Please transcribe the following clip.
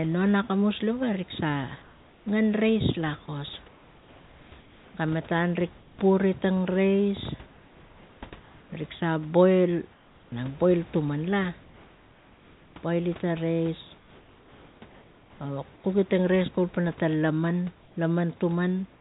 non akamus lava rik sa ngen reis lakos, kamatan rik puri tang reis, rik sa boil, boil tuman la, boili tang reis kugi tang reis kum pana laman tuman